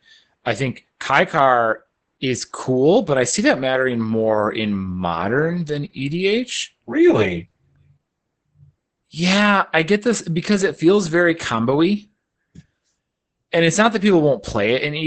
I think Kykar is cool, but I see that mattering more in modern than EDH. Really? Yeah, I get this because it feels very comboy. And it's not that people won't play it in